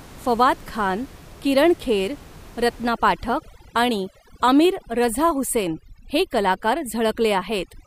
फवाद खान, किरण खेर, रत्ना पाठक आणि आमिर रझा हुसेन हे कलाकार झळकले आहेत.